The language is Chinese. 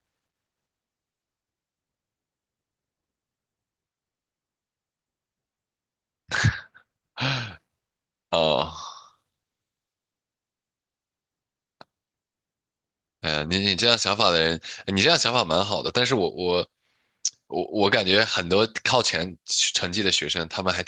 哦，哎呀，你你这样想法的人，你这样想法蛮好的，但是我我我我感觉很多靠前成绩的学生，他们还